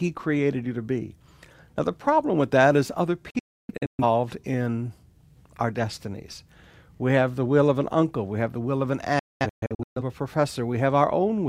He created you to be. Now, the problem with that is other people get involved in our destinies. We have the will of an uncle. We have the will of an aunt. We have the will of a professor. We have our own